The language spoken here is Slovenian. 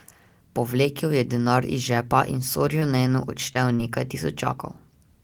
Povlekel je denar iz žepa in Sorjonenu odštel nekaj tisočakov.